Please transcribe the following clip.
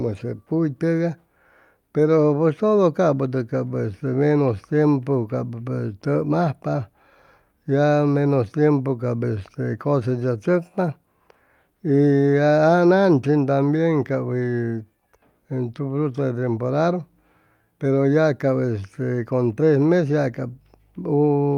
chimusʉ cuy tʉgay pero pues todo capʉ tʉg cap este menos tiempu cap tʉm ajpa ya menos tiempu cap este cosechachʉcpa y ya a nanchi tambien fruta de temporada pero ya cap este con tres ms ya cap u